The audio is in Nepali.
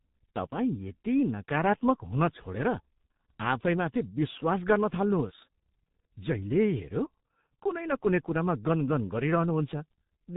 तपाईँ यति नकारात्मक हुन छोडेर आफैमाथि विश्वास गर्न थाल्नुहोस्। जहिल्यै हेऱ्यो, कुनै न कुनै कुरामा गनगन गरिरहनुहुन्छ।